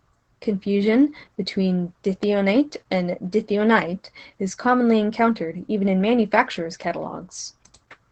Confusion between dithionate and dithionite is commonly encountered, even in manufacturers' catalogues.